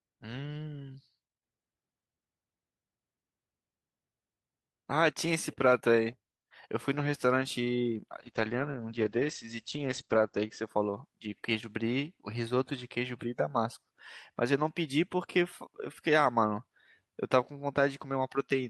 Hum. Ah, tinha esse prato aí. Eu fui num restaurante italiano um dia desses e tinha esse prato aí que você falou, de queijo brie, o risoto de queijo brie damasco. Mas eu não pedi porque f- eu fiquei, ah, mano, eu tava com vontade de comer uma proteína,